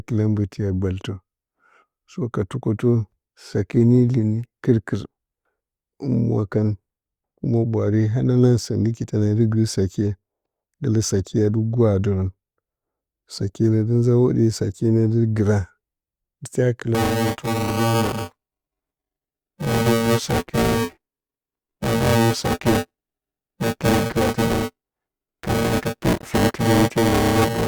kipluslan ɓə tiya gbaltə ka tukotə sake ne iyeni kiplusr-kiplusr hiplusn mwa kan ɓwaare hananang siplusngiplusn ɗiki təna diplus giplusr sake gəkələ sake a diplus gwadərən sake nə diplus nza howɗe sake nə diplus giplus ra ndiplus ta kiplusla wumutə ndiplus ɓa maɗə na diplus giplusr sake na diplus mo sake gəkələ giplusratiplus dan ka iyentiplus fyemtiplusdan ite nda diplus ɗa ɓwaare